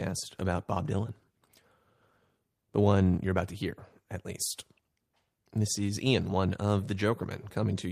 podcast about Bob Dylan. The one you're about to hear, at least. This is Ian, one of the Jokermen, coming to